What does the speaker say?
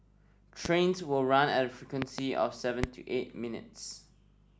trains will run at a frequency of seven to eight minutes